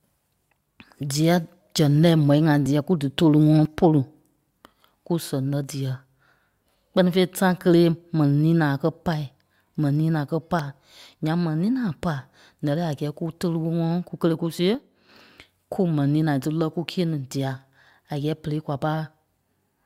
Diai zɛŋ lɛ́i mɔ̂i ŋai diai kú dí tóli ŋɔ́nɔ pôlu kú sɛŋ lɛ́ dîa, kpɛ́ni fêi tãi kélee mɛni nina a kɛ̀ pâi, mɛni nina kɛ́ pâ, ǹyaŋ mɛni nina a kɛ̀ pâi, nɛ́lɛɛi a gɛ́ɛ kú tóli ɓó ŋɔ́nɔ kú kélee kú sée kú m̀ɛni ninai tí lɛ́ kúkîe ni dîa, a gɛ́ɛ berei kwa pâi